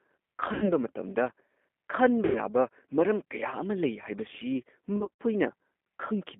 ꯈꯟꯕ ꯃꯇꯝꯗ ꯈꯟꯕ ꯌꯥꯕ ꯃꯔꯝ ꯀꯌꯥ ꯑꯃ ꯂꯩ ꯍꯥꯏꯕꯁꯤ ꯃꯈꯣꯏꯅ ꯈꯪꯈꯤꯗꯦ!